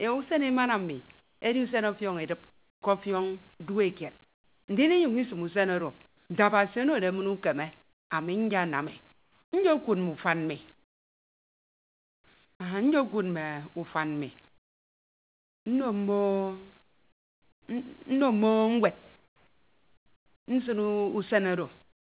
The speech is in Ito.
emana mmi edi usen ọfiọñ edip ke ọfiọñ dup ekied. Ndin inyñ isim usen oro, nte Abasi ọnyñ onode min Ukeme nyenam e. Nyekud mme ufan mmi, nyekud mme ufan mmi, nno mmo ñwed, nsin usen oro,